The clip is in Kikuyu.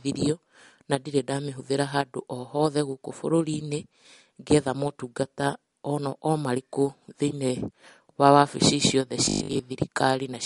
twoithirio, na ndirĩ ndamĩhũthira handũ o hothe gũkũ bũrũri-inĩ ngĩetha motungata omarĩkũ thĩinĩ wa wabici ciothe cia thirikari na